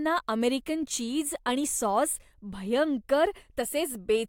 American cheese आणि sauce भयंकर तसेच